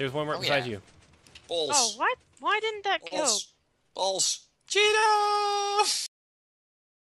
There's one right oh, beside yeah. you. Balls. Oh, what? Why didn't that Balls. go? Balls. Cheeto!